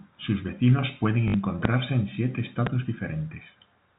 sus vecinos pueden encontrarse en siete estados diferentes.